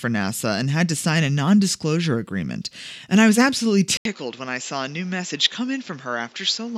for NASA and had to sign a non disclosure agreement, and I was absolutely tickled when I saw a new message come in from her after so